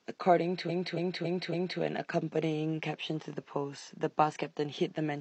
according to an accompanying caption to the post the bus captain hit the man